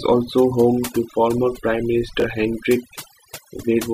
also home to former prime-minister Hendrik Verwoerd,